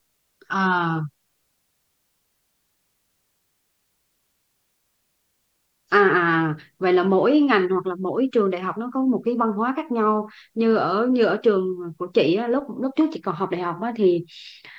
à à à vậy là mỗi ngành hoặc là mỗi trường đại học nó có một cái văn hóa khác nhau như ở như ở trường của chị á, lúc lúc trước chị còn học đại học á, thì